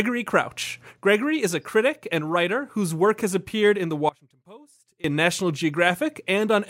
Gregory Crouch. Gregory is a critic and writer whose work has appeared in the Washington in National Geographic, and on